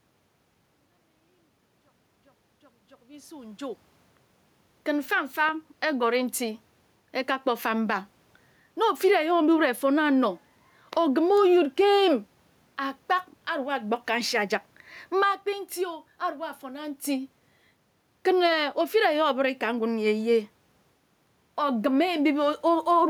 o nam eyim jok jok jok bi sue nju kən fanfa egoti nti e ka kpo fam mba. Na ofiraeyo mbi wut e fone ano ogim o yut ka eyim. Akpaka yue a gbok kansi a jak mma a kpi nti o a rue a fona nti kən ofira eyo obhəre ka ngun nyi eye ogim eyim o